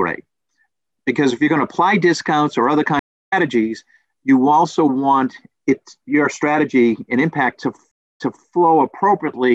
rate. Because if you're going to apply discounts or other kinds strategies, you also want it, your strategy and impact to flow appropriately